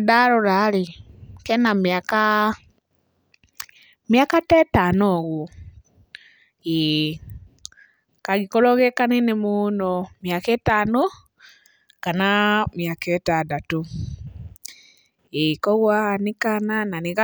ndarora-rĩ, kena mĩaka, mĩaka, mĩaka ta ĩtano ũguo, ĩĩ, kangĩkorwo ge kanene mũno, mĩaka ĩtano kana mĩaka ĩtandatũ, ĩĩ koguo haha nĩ kana na nĩ